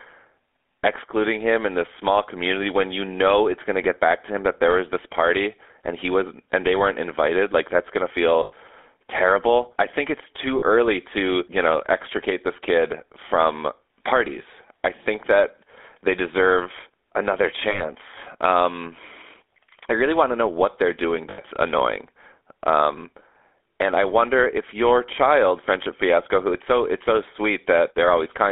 excluding him in this small community when you know it's going to get back to him that there was this party and he was and they weren't invited like that's going to feel terrible i think it's too early to you know extricate this kid from parties i think that they deserve another chance um I really want to know what they're doing that's annoying. Um, and I wonder if your child, Friendship Fiasco, who it's so it's so sweet that they're always kind